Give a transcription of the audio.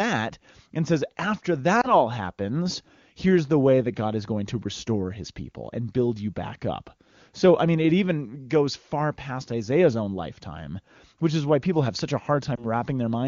that and says, after that all happens, here's the way that God is going to restore his people and build you back up. So, I mean, it even goes far past Isaiah's own lifetime, which is why people have such a hard time wrapping their minds